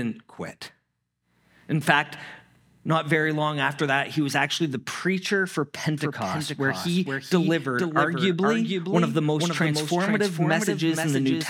didn't quit. In fact, not very long after that, he was actually the preacher for Pentecost, where he delivered arguably one of the most transformative messages in the New